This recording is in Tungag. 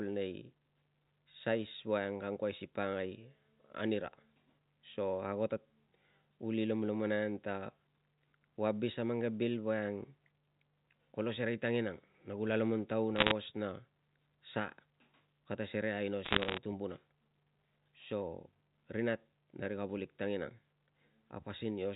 nei sais voi ang kang koi si pakangai anira so ago ta uli lomlomon ai ta ku abis a man keve bil voiang kolo serei tanginang na ku la lomon taun aungas na sa kata serei aino si karun tumbuna. So rina na nari kavulik tang inang a pasin,